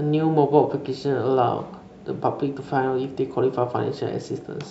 new mobile application allow the public to find out if they qualify for financial assistance